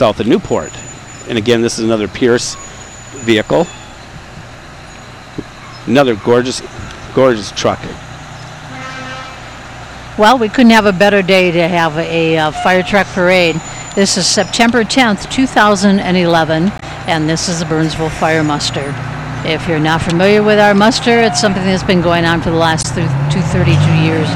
south of Newport. And again, this is another Pierce vehicle. Another gorgeous, gorgeous truck. Well, we couldn't have a better day to have a uh, fire truck parade. This is September 10th, 2011, and this is the Burnsville Fire Muster. If you're not familiar with our muster, it's something that's been going on for the last 232 years,